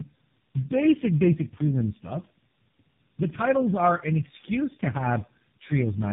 basic, basic prelim stuff. The titles are an excuse to have trios